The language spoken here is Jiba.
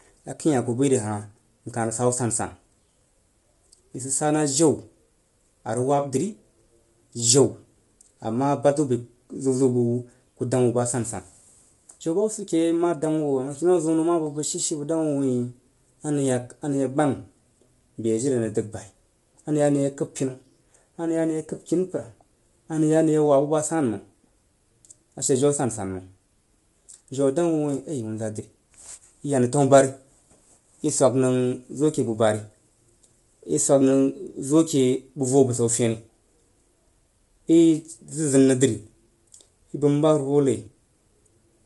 akəinhah ku bəi re hah n kah rəg sa wu san san. Nəng sid sa na jau a rəg wab dri jau a ma bad zig ku bəi ziu ziu bəg wu ku dong wu ba sansan. Jau ba hub sid ke yei mma deng mu ki nau zəun nəng ma bəg bəg shisha bəg dang wu wuin a nəng ya ma anəg yee gban le jiri anəng dəg bai anəng ya a nəng kəib pinu anəng ya anəng ye kəi kini mpər anəng ya anəng ye kəikini mpər anəng ya anəng ye waa bu ba san məng a she jan a san san məng. Jau a dang wu wui ai wunza dri iya nəng tanubari iswag nəng zo kebubori, i swag nəng zo ke bu vo bəsau feni i zə nəng dri ibəm bahuruhwo nai,